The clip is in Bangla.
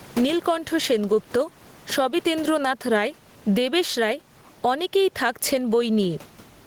নীলকন্ঠ সেনগুপ্ত, সবিতেন্দ্রনাথ রায়, দেবেশ রায় অনেকেই থাকছেন বই নিয়ে